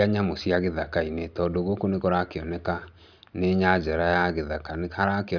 nyamũ cia gĩthaka-inĩ, tondũ gũkũ nĩkũrakĩoneka, nĩ nyanjara ya gĩthaka. Nĩharakĩoneka